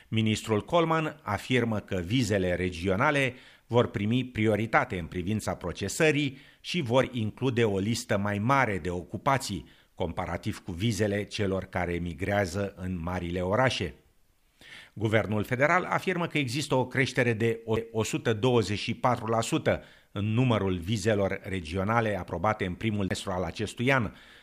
Ministrul Coleman afirmă că vizele regionale vor primi prioritate în privința procesării și vor include o listă mai mare de ocupații, comparativ cu vizele celor care emigrează în marile orașe. Guvernul federal afirmă că există o creștere de 124% în numărul vizelor regionale aprobate în primul trimestru al acestui an,